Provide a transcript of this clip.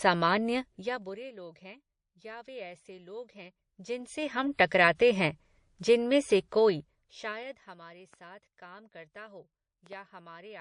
असामान्य या बुरे लोग हैं, या वे ऐसे लोग हैं, जिनसे हम टकराते हैं, जिनमें से कोई, शायद हमारे साथ काम करता हो, या हमारे